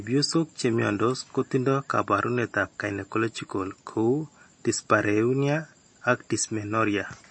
Cheebyosok che mnyandos kotindo kaabarunetap gynecological ko uu dyspareunia ak dysmenorrhea